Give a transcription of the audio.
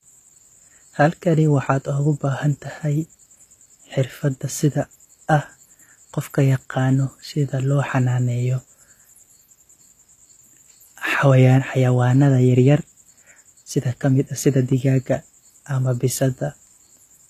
Halkani waxad oga bahantahay sidha qofka yiqano sidha lo xananneyo, xawayanaha yar yar sidha digaga , bisada,